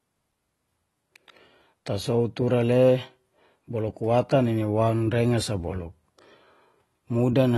Tasow tura le boluk tawatan a wawaun rengas a boluk. Mudan